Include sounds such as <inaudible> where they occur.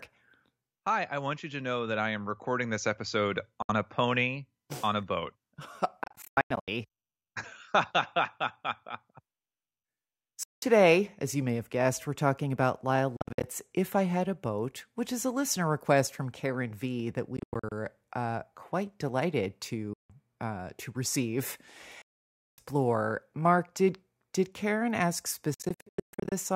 Hi, I want you to know that I am recording this episode on a pony on a boat. <laughs> Uh, finally. <laughs> so, today, as you may have guessed, we're talking about Lyle Lovett's If I Had a Boat, which is a listener request from Karen V that we were uh, quite delighted to uh, to receive explore. Mark, did did Karen ask specifically for this